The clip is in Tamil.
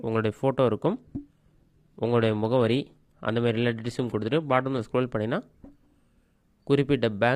உங்களுடைய ஃபோட்டோ இருக்கும் உங்களுடைய முகவரி அந்த மாதிரி எல்லா டீட்டெயில்ஸும் கொடுத்துட்டு பாட்டமில் ஸ்க்ரோல் பண்ணினா குறிப்பிட்ட பேங்க்